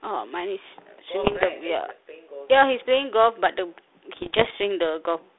oh mine is swinging the ya ya he's playing golf but the he just swing the golf